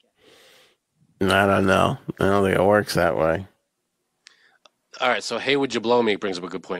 I don't know. I don't think it works that way. All right. So, hey, would you blow me? Brings up a good point.